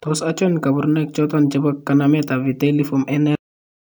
Tos achon kabarunaik choton chebo kanamet ab vitelliform en